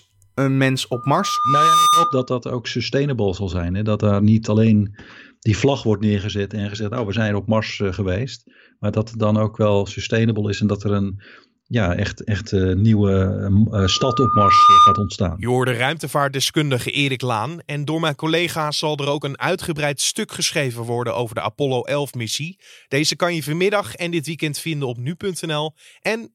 een mens op Mars. Nou ja, en ik hoop dat dat ook sustainable zal zijn. Hè? Dat daar niet alleen die vlag wordt neergezet en gezegd, nou we zijn op Mars eh, geweest. Maar dat het dan ook wel sustainable is en dat er een ja, echt, echt eh, nieuwe eh, stad op Mars gaat ontstaan. Je de ruimtevaartdeskundige Erik Laan. En door mijn collega's zal er ook een uitgebreid stuk geschreven worden over de Apollo 11 missie. Deze kan je vanmiddag en dit weekend vinden op nu.nl en